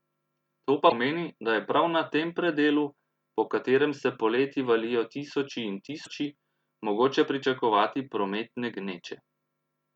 To pa pomeni, da je prav na tem predelu, po katerem se poleti valijo tisoči in tisoči, mogoče pričakovati prometne gneče.